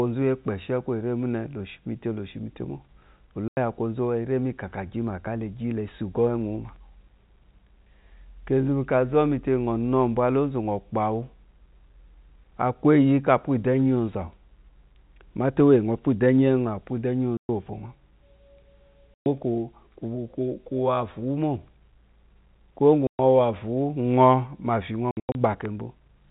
ozu. wu akpe sheku lo shimi te lo shi mite mu uloyi akobazu ere mi ká ká gimá ka leri esu nyɔ we eɔyu kezumi kázúmite nyɔ no uba la azu ɔyn kpawú akwe eyiyi kakú idenyi iyo zuawu mate ɔyɔ pu idinyi yewa ɔ awu ka pu iyo ózúwá púngɔ mò kó kó kó ki wò asíwúmo kúwò gú ngɔ áfíwù ngɔ má fí yɔ yɔ gbá kè bów